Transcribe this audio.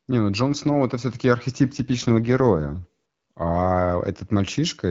Не, ну Джон Сноу это все-таки архетип типичного героя. А этот мальчишка